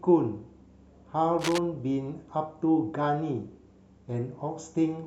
Koon Harun bin Abdul Ghani and Austen